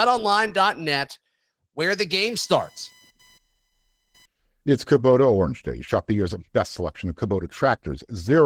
betonline.net, where the game starts. It's Kubota Orange Day. Shop the year's best selection of Kubota tractors, zero